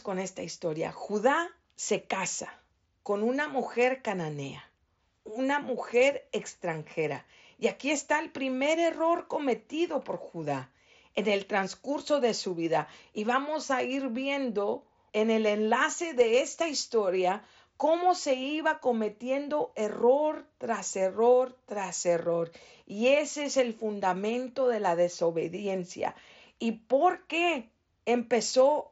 con esta historia. Judá se casa con una mujer cananea una mujer extranjera. Y aquí está el primer error cometido por Judá en el transcurso de su vida. Y vamos a ir viendo en el enlace de esta historia cómo se iba cometiendo error tras error tras error. Y ese es el fundamento de la desobediencia. ¿Y por qué empezó